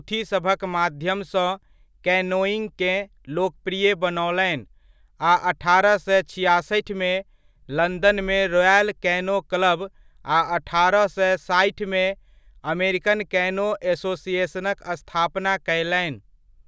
पोथीसभक माध्यमसँ कैनोइङ्गकेँ लोकप्रिय बनओलनि आ अठारह सए छिआसठिमे लंदनमे रॉयल कैनो क्लब आ अठारह सए साठिमे अमेरिकन कैनो एसोसिएशनक स्थापना कयलनि।